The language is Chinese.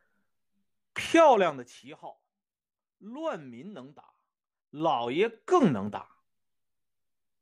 漂亮的旗号，乱民能打，老爷更能打。”